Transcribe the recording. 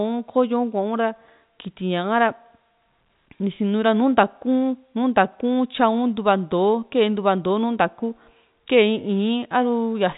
ko´yo un kua´un ra kiti ñaka ra nisinu ra nùù ntaa´ku nu ngtaa´ku ntyau ntuva ntoo kee ntuva ntoo nùù ntaa´ku kee ii´n a´ru yasi